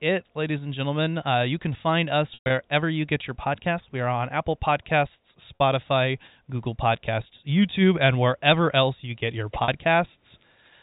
it, ladies and gentlemen. Uh, you can find us wherever you get your podcasts. We are on Apple Podcasts, Spotify, Google Podcasts, YouTube, and wherever else you get your podcasts.